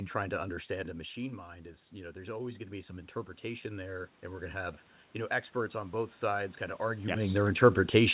trying to understand a machine mind is, you know, there's always going to be some interpretation there. And we're going to have, you know, experts on both sides kind of arguing yes. their interpretation of